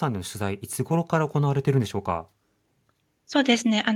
タンの取材いつ頃から行われているんでしょうか。そうですね。あ